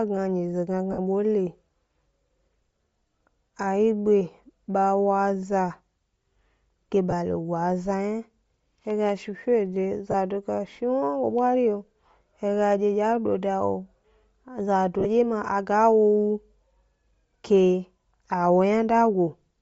gna nyize gna gna bole, awyigbe ba wu aza ke ba lo go aza yna, he ga shi fede zado shi e wo bwario he dye a do da wo zado dye ma a ga wo wu ke a wo yna da go,